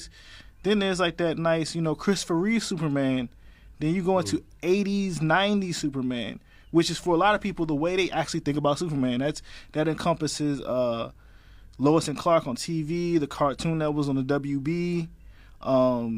Then there's like that nice, you know, Christopher Reeve Superman. Then you go into Ooh. 80s, 90s Superman, which is for a lot of people the way they actually think about Superman. That's that encompasses uh, Lois and Clark on TV, the cartoon that was on the WB, um,